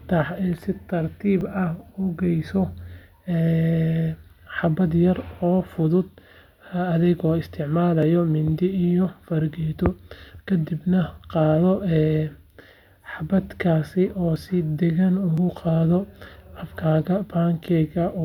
tartib ah ugeyso habad yar oo fudud adhigo isticmalayo mindi iyo fargeto kadibna qadoo habadkasi si dagan ogugadi afkada pancake